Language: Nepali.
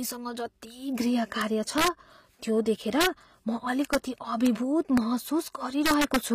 हामीसँग जति गृहकार्य छ त्यो देखेर म अलिकति अभिभूत महसुस गरिरहेको छु।